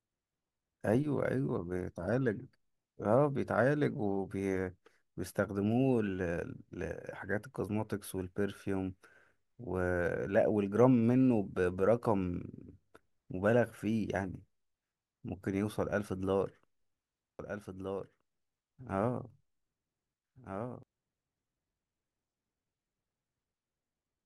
ايوه ايوه بيتعالج اه بيتعالج وبيستخدموه لحاجات الكوزموتكس والبرفيوم ولا والجرام منه ب- برقم مبالغ فيه يعني ممكن يوصل ألف دولار اه